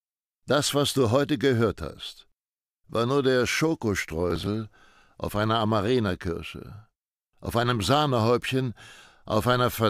Das, was du heute gehört hast, war nur der Schokostreusel auf einer Amarena-Kirsche, auf einem Sahnehäubchen, auf einer